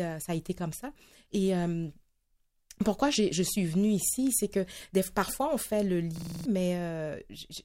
ça a été comme ça. Et pourquoi je suis venue ici, c'est que des, parfois on fait le lien, mais